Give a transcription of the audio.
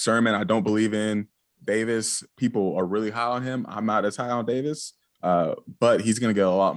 Sermon, I don't believe in. Davis, people are really high on him. I'm not as high on Davis, uh, but he's going to get a lot